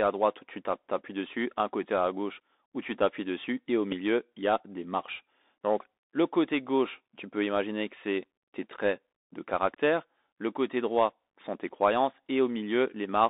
à droite où tu t'appuies dessus, un côté à gauche où tu t'appuies dessus, et au milieu, il y a des marches. Donc, le côté gauche, tu peux imaginer que c'est tes traits de caractère, le côté droit sont tes croyances et au milieu, les marches